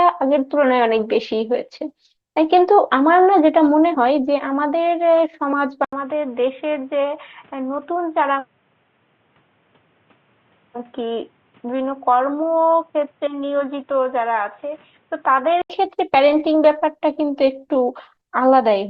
আগের তুলনায় অনেক বেশি হয়েছে তাই কিন্তু আমার না যেটা মনে হয় যে আমাদের আহ, সমাজ বা আমাদের দেশের যে আহ, নতুন যারা আর কি বিভিন্ন কর্মক্ষেত্রে নিয়োজিত যারা আছে তো তাদের ক্ষেত্রে প্যারেন্টিং ব্যাপারটা কিন্তু একটু আলাদাই